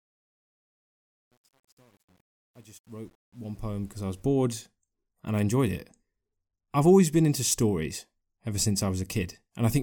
different. But that's how it started for me. I just wrote one poem because I was bored and I enjoyed it. I've always been into stories ever since I was a kid, and I think